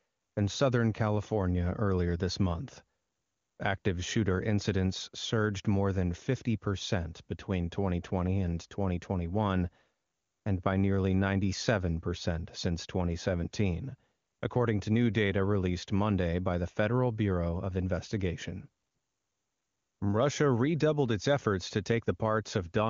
and Southern California earlier this month. Active shooter incidents surged more than 50% between 2020 and 2021, and by nearly 97% since 2017, according to new data released Monday by the Federal Bureau of Investigation. Russia redoubled its efforts to take the parts of